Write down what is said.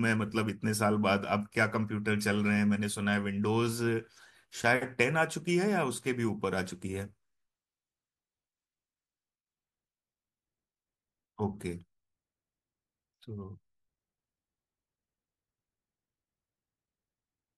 मैं मतलब इतने साल बाद अब क्या कंप्यूटर चल रहे हैं मैंने सुना है विंडोज शायद टेन आ चुकी है या उसके भी ऊपर आ चुकी है ओके